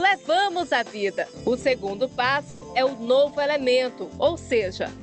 levamos a vida. O segundo passo é o novo elemento, ou seja,